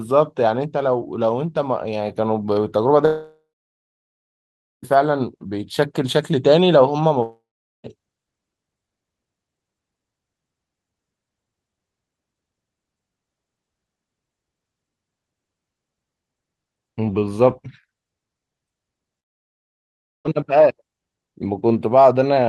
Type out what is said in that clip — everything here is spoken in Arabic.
بالظبط يعني انت لو لو انت ما يعني كانوا ب- التجربه دي فعلا بيتشكل شكل تاني لو هم ما عليه بالظبط انا بقى كنت بقعد انا